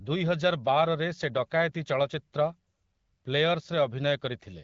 ଦୁଇହଜାରବାର ରେ ସେ ଡକାୟତି ଚଳଚ୍ଚିତ୍ର 'ପ୍ଲେୟର୍ସ'ରେ ଅଭିନୟ କରିଥିଲେ ।